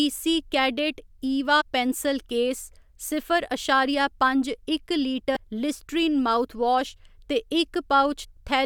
PC cadet Eva pencil case, सिफर अशारिया पंज इक लीटर लिस्ट्रीन माउथवाश ते इक पउच,